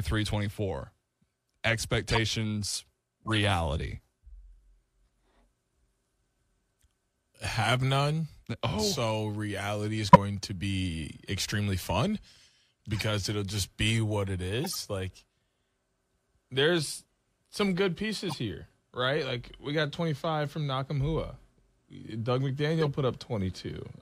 24. Expectations reality? Have none. Oh. So reality is going to be extremely fun because it'll just be what it is. Like there's some good pieces here, right? Like we got 25 from Nkamhoua. Dug McDaniel put up 22.